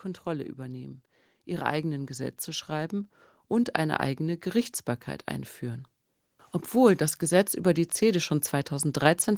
Kontrolle übernehmen, ihre eigenen Gesetze schreiben und eine eigene Gerichtsbarkeit einführen. Obwohl das Gesetz über die CEDE schon 2013